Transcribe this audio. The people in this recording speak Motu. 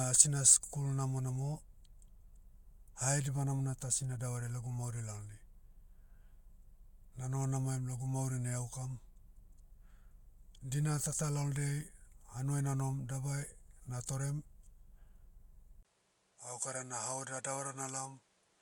asina skul namonamo. Hahediba namona ta asina davaria lagu mauri lalonai. Nanoho namaim lagu mauri na eaukam. Dina tata lalodei, hanuai nanohom dabai, natorem, gaukara na haoda davara nalaom,